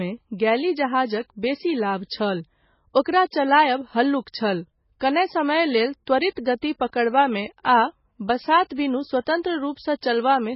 गैली जहाजक बेसी लाभ छल, ओकरा चलायब हल्लुक छल, कने समय लेल त्वरित गति पकड़बामे आ बसात बिनु स्वतन्त्र रूपसँ चलबामे